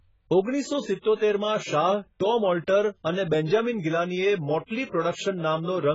ઓગણીસસો સિત્તોતેરમાં Shah, Tom Alter અને બેન્જામિન ગિલાનીએ મોટલી પ્રોડક્શન નામનો